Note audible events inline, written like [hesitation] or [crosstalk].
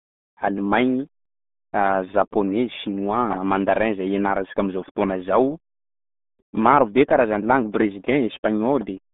allemaigny, [hesitation] japoney, chinois, [noise] mandarin zay ianarantsika am'zao fotoana zao. Marobe karazany langue brésilien, espagnoly,